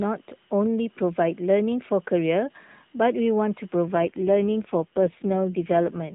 not only provide learning for career but we want to provide learning for personal development